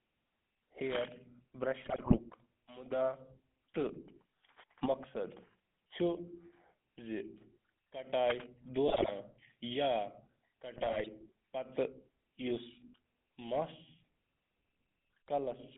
مَس برشُک مقصد چُھ مَس